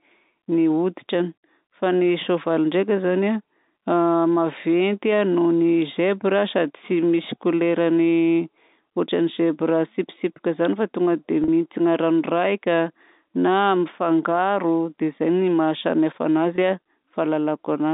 hoditrany. Fa ny soavaly ndraika zany a maventy a noho ny zebra sady tsy misy couleurany otran'ny zebra mitsipitsipika zany fa tonga dia mintigna ranoraika na mifangaro. Dia izay no mahasamihafa anazy fahalalako anazy.